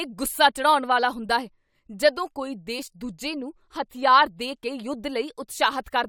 ਗੁੱਸਾ ਚੜ੍ਹਾਉਣ ਵਾਲਾ ਹੁੰਦਾ ਹੈ ਜਦੋਂ ਕੋਈ ਦੇਸ਼ ਦੂਜੇ ਨੂੰ ਹਥਿਆਰ ਦੇ ਕੇ ਯੁੱਧ ਲਈ ਉਤਸ਼ਾਹਿਤ ਕਰਦਾ